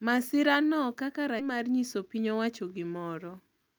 masirano kaka mar nyiso piny owacho gimoro